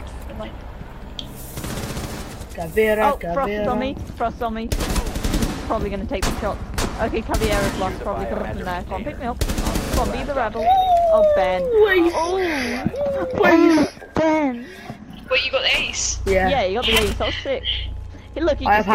mind. Caveira, oh, Caveira. Frost on me. Frost on me. Probably gonna take the shot. Okay, Caveira's lost. Probably coming from there. Come on, pick me up. Come on, be the rebel. Oh, Ben. Wait. Oh. Wait. Oh, Ben. Wait, you got the ace? Yeah. Yeah, you got the ace. I'm sick. Hey, look, you I just